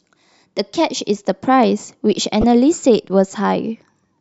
the catch is the price which analysts said was high